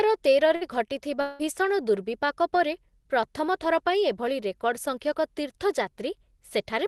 ତେରରେ ଘଟିଥିବା ଭୀଷଣ ଦୁର୍ବିପାକ ପରେ ପ୍ରଥମଥର ପାଇଁ ଏଭଳି ରେକର୍ଡ଼ ସଂଖ୍ୟକ ତୀର୍ଥଯାତ୍ରୀ ସେଠାରେ